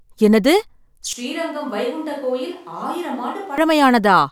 என்னது! ஸ்ரீரங்கம் வைகுண்ட கோயில் ஆயிரம் ஆண்டு பழமையானதா!